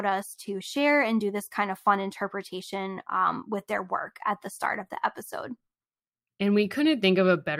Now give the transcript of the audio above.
us to share and do this kind of fun interpretation um, with their work at the start of the episode. And we couldn't think of a better